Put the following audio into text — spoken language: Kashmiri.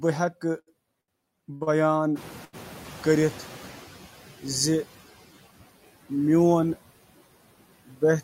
میون